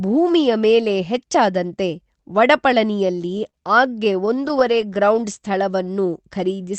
ಭೂಮಿಯ ಮೇಲೆ ಹೆಚ್ಚಾದಂತೆ ವಡಪಳನಿಯಲ್ಲಿ ಆಗ್ಗೆ ಒಂದುವರೆ ಗ್ರೌಂಡ್ ಸ್ಥಳವನ್ನು ಖರೀದಿಸಿ